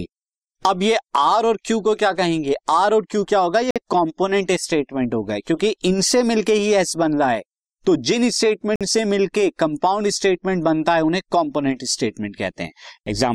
अब ये आर और क्यू को क्या कहेंगे आर और क्यू क्या होगा ये कॉम्पोनेंट स्टेटमेंट होगा क्योंकि इनसे मिलके ही एस बन रहा है तो जिन स्टेटमेंट से मिलके कंपाउंड स्टेटमेंट बनता है उन्हें कंपोनेंट स्टेटमेंट कहते हैं एग्जाम्पल